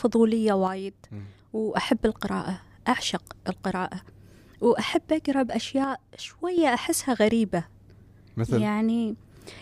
فضولية وايد وأحب القراءة أعشق القراءة وأحب أقرأ بأشياء شوية أحسها غريبة مثل؟ يعني